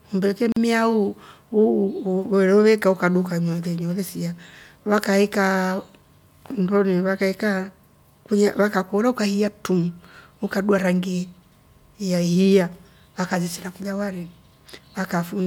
umbeke mmyaa u wowou we roveka ukaduuka nyoongeni we ve sia wakaekaa nndoni vakaekaa, vakakora ukahiya tungu ukadua rangi ya yahii ya vakaresila kulya varini vakafunikya